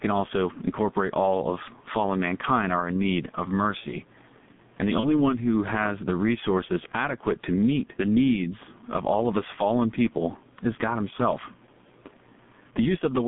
can also incorporate all of fallen mankind are in need of mercy. And the only one who has the resources adequate to meet the needs of all of us fallen people is God Himself the use of the